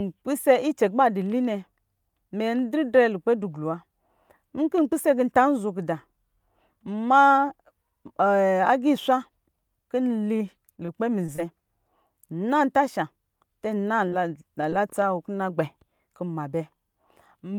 ɔpisɛ icɛnkɔ ba di li nɛ mɛndidrɛ lukpɛ duglu wa nkɔ npisɛ kɔ nta nzao gida nma a agiswa kɔ uli lukpɛ mizɛ nna tasha tɛ nna latsa wo kɔ nna gbɛ kɔ nma bɛ